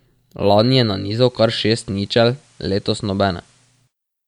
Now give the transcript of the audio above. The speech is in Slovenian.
Lani je nanizal kar šest ničel, letos nobene.